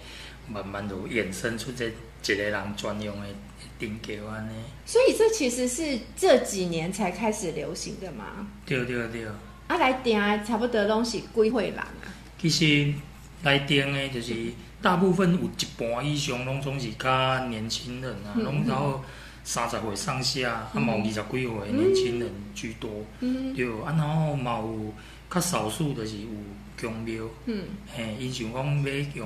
慢慢就衍生出这一个人专用诶顶轿安尼。所以这其实是这几年才开始流行的嘛？对对对，啊，来定诶差不多拢是几岁人啊。其实来定诶，就是。大部分有一半以上拢总是较年轻人啊，拢然后三十岁上下啊，啊无二十几岁年轻人居多，对，啊然后嘛有较少数著是有穷庙，嘿，伊想讲要